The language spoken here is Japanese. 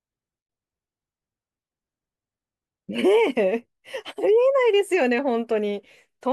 ねえ、ありえないですよね、本当に。と